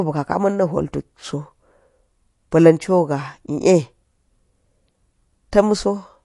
bika kaman na̱ hwul tuk so ba̱la̱n cho ga̱a i e tam so,